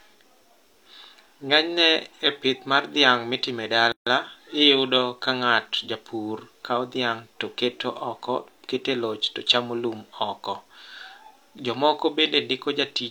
Ng'enyne e pith mar dhiang' mitimo e dala, iyudo ka ng'at, japur kawo dhiang' to keto oko, keto e loch to chamo lum oko. Jomoko bende ndiko jatich